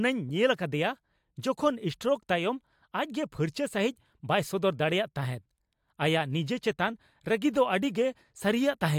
ᱤᱧ ᱧᱮᱞ ᱟᱠᱟᱫᱮᱭᱟ ᱡᱚᱠᱷᱚᱱ ᱥᱴᱨᱳᱠ ᱛᱟᱭᱚᱢ ᱟᱡ ᱜᱮ ᱯᱷᱟᱨᱪᱟ ᱥᱟᱺᱦᱤᱪ ᱵᱟᱭ ᱥᱚᱫᱚᱨ ᱫᱟᱲᱮᱭᱟᱫ ᱛᱟᱦᱮᱫ ᱾ ᱟᱭᱟᱜ ᱱᱤᱡᱮ ᱪᱮᱛᱟᱱ ᱨᱟᱹᱜᱤ ᱫᱚ ᱟᱹᱰᱤᱜᱮ ᱥᱟᱹᱨᱤᱭᱟᱜ ᱛᱟᱦᱮᱸ